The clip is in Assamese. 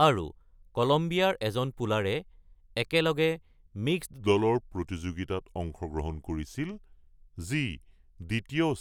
আৰু কলম্বিয়াৰ ১জন পুলাৰে একেলগে মিক্সড দলৰ প্ৰতিযোগিতাত অংশগ্ৰহণ কৰিছিল যি দ্বিতীয়